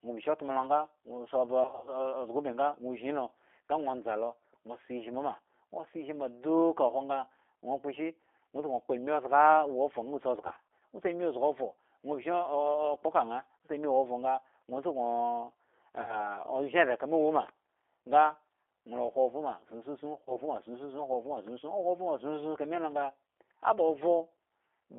nwo bishin tmo lo nga wo gi aba zga ubmi nga nwo zwin nga nwo ndza lo nwo se izhmu ma o se izhmu ma tuka khwo nga nwo kposhi nwo sukun kpo ami zga a owu okro nga nwo zga si ami zga ovro nwo bishin o kpo ka aa si ami wu ovronga nwo sukun o ozhin esekhpa a mi wu ma nga nwo lahko ovro ma sku sun kho ovro sun sun kho ovro sun sun okho ovro ma ka mi lo nga aba ovro